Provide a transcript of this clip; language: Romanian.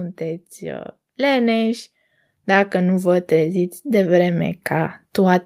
sunteți uh, leneși, dacă nu vă treziți de vreme ca toată